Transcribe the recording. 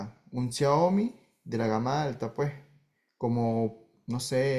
un Xiaomi de la gama alta, pues, como, no sé,